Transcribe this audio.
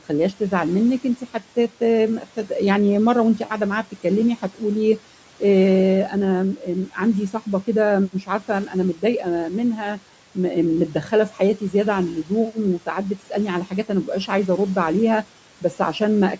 تخليهاش تزعل منك انت حتى يعني مره وانت قاعده معاها بتتكلمي هتقولي آه، انا م- م- عندي صاحبه كده مش عارفه انا متضايقه منها م- متدخله في حياتي زياده عن اللزوم وساعات بتسالني على حاجات انا مبقاش عايزه ارد عليها بس عشان ما